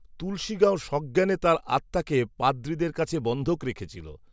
তুলসীগাও সজ্ঞানে তার আত্মাকে পাদ্রিদের কাছে বন‌্ধক রেখেছিল